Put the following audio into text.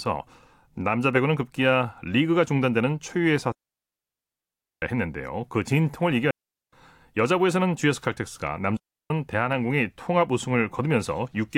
남자 배구는 급기야 리그가 중단되는 초유의 했는데요. 그 진통을 이겨내고 여자부에서는 GS 칼텍스가 남자부에서는 대한항공이 통합 우승을 거두면서